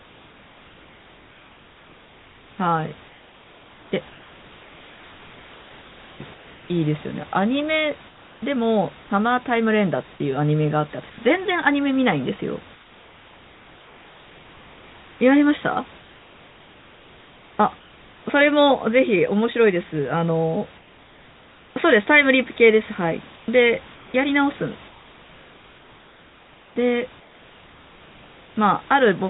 はい。でいいですよね。アニメでも、サマータイム連打っていうアニメがあって、私全然アニメ見ないんですよ。やりましたあ、それもぜひ面白いです。あの、そうです。タイムリープ系です。はい。で、やり直すんで、まあ、ある目